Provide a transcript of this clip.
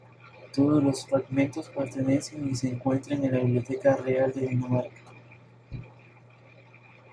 Todos los fragmentos pertenecen y se encuentran en la Biblioteca Real de Dinamarca.